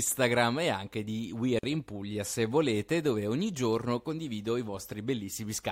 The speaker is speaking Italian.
Instagram e anche di We Are in Puglia se volete dove ogni giorno condivido i vostri bellissimi